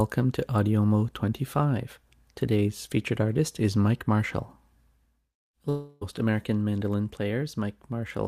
welcome to AudioMo 25. Today's featured artist is Mike Marshall. most American mandolin players, Mike Marshall